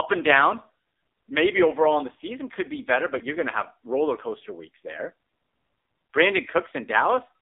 up and down. Maybe overall in the season could be better, but you're going to have roller coaster weeks there. Brandin Cooks in Dallas.